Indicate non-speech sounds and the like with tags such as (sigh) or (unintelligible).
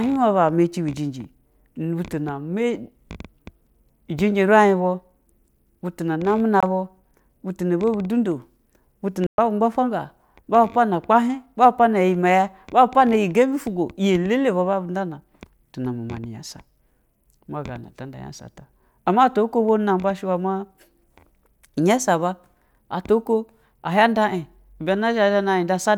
hihwa ba á mɛci bu jawɛ, buta ma janjɛ rai bu, buta na nami na bu butu. Na ma bu dundo butu na ma bu mbafanga. Ma bu pana iyimɛyɛ, ma bu pana iyi sɛmbi fuswo iyi lɛlɛubwa mabu nda. Nyasa, (unintelligible) a hia nda sana a zha nahi nde esade